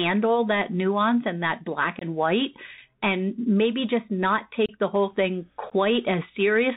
handle that nuance and that black and white and maybe just not take the whole thing quite as seriously